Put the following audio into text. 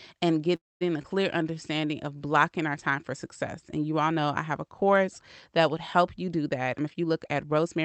and getting a clear understanding of blocking our time for success. And you all know I have a course that would help you do that. And if you look at